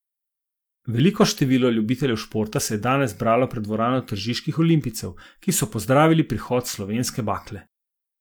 Veliko število ljubiteljev športa se je danes zbralo pred dvorano Tržiških olimpijcev, ki so pozdravili prihod slovenske bakle.